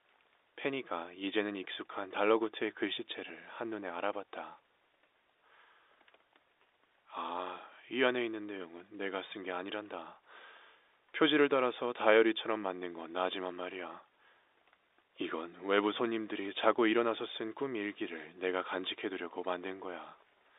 페니가 이제는 익숙한 달러구트의 글씨체를 한눈에 알아봤다. 아, 이 안에 있는 내용은 내가 쓴 게 아니란다. 표지를 달아서 다이어리처럼 만든 건 나지만 말이야. 이건 외부 손님들이 자고 일어나서 쓴 꿈 일기를 내가 간직해두려고 만든 거야.